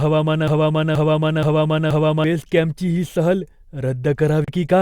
हवामानामुळे बेस कॅम्पची ही सहल रद्द करावी की